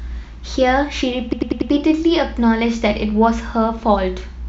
here she repeatedly acknowledged that it was her fault